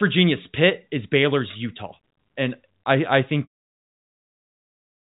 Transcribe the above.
Virginia's Pitt is Baylor's Utah. And I, I think there'll be a lot of that game that will tell us a